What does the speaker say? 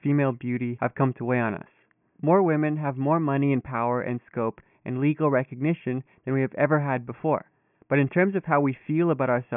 female beauty have come to weigh on us. More women have more money and power and scope and legal recognition than we have ever had before. But in terms of how we feel about ourselves